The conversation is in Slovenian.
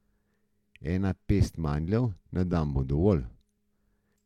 Ena pest mandljev na dan bo dovolj.